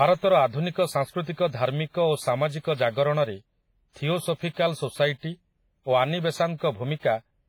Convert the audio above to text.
ଭାରତର ଆଧୁନିକ ସାଂସ୍କୃତିକ ଧାର୍ମିକ ଓ ସାମାଜିକ ଜାଗରଣରେ ଥିଓସୋଫିକାଲ୍ ସୋସାଇଟି ଓ ଆନିବେସାନ୍ତଙ୍କ ଭୂମିକା